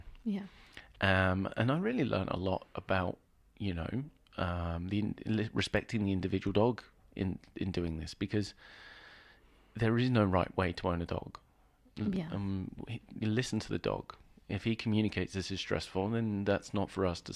Yeah. Um, and I really learned a lot about, you know, um, the respecting the individual dog in, in doing this because there is no right way to own a dog. yeah. Um, listen to the dog if he communicates this is stressful, then that's not for us to